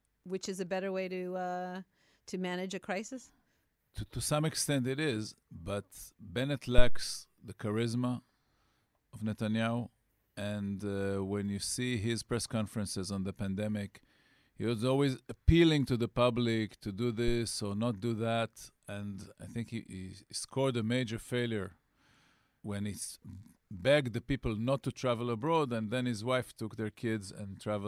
Which is a better way to uh, to manage a crisis? To, to some extent, it is, but Bennett lacks the charisma of Netanyahu, and uh, when you see his press conferences on the pandemic, he was always appealing to the public to do this or not do that, and I think he, he scored a major failure when he begged the people not to travel abroad, and then his wife took their kids and traveled